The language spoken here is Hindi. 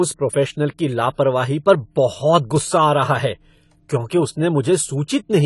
उस प्रोफ़ेशनल की लापरवाही पर बहुत गुस्सा आ रहा है क्योंकि उसने मुझे सूचित नहीं